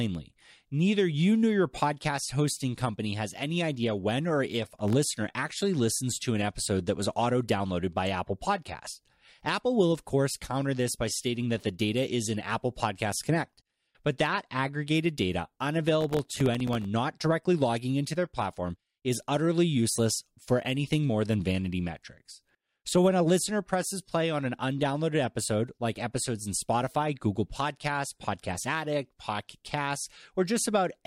plainly. Neither you nor your podcast hosting company has any idea when or if a listener actually listens to an episode that was auto downloaded by Apple Podcasts. Apple will, of course, counter this by stating that the data is in Apple Podcasts Connect. But that aggregated data, unavailable to anyone not directly logging into their platform, is utterly useless for anything more than vanity metrics. So when a listener presses play on an undownloaded episode, like episodes in Spotify, Google Podcasts, Podcast Addict, Podcasts, or just about